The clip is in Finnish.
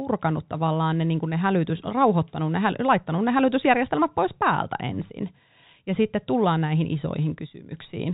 purkanut tavallaan ne, niin ne hälytys, rauhoittanut ne, häly, laittanut ne hälytysjärjestelmät pois päältä ensin. Ja sitten tullaan näihin isoihin kysymyksiin.